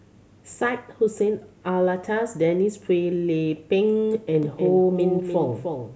Syed Hussein Alatas Denise Phua Lay Peng and Ho Minfong